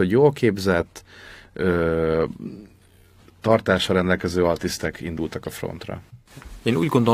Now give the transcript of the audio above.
hogy jól képzett, tartása rendelkező altisztek indultak a frontra. Én úgy gondolom,